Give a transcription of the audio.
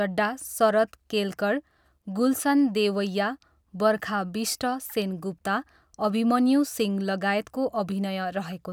चड्डा, शरद केलकर, गुलसन देवैया, बर्खा बिष्ट सेनगुप्ता, अभिमन्यु सिंह लगायतको अभिनय रहेको